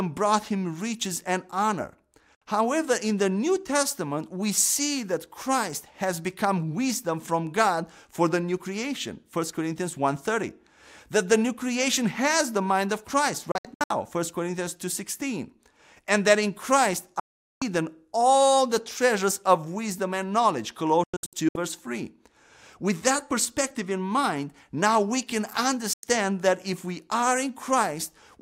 brought him riches and honor. However, in the New Testament, we see that Christ has become wisdom from God for the new creation. 1 Corinthians 1:30. That the new creation has the mind of Christ right now, 1 Corinthians 2:16. And that in Christ hidden all the treasures of wisdom and knowledge. Colossians 2, verse 3. With that perspective in mind, now we can understand that if we are in Christ,